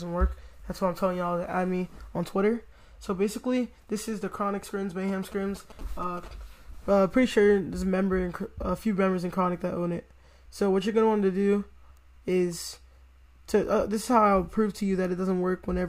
work. That's why I'm telling y'all to add me on Twitter. So basically, this is the Chronic Scrims, Mayhem Scrims. Uh, uh, pretty sure there's a member, in, a few members in Chronic that own it. So what you're gonna want to do is to uh, this is how I'll prove to you that it doesn't work